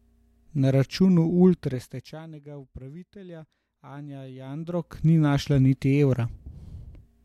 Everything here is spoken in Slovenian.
Na računu Ultre stečajna upraviteljica Anja Jandrok ni našla niti evra.